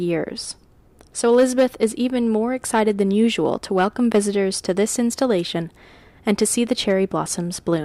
years. So Elizabeth is even more excited than usual to welcome visitors to this installation and to see the cherry blossoms bloom.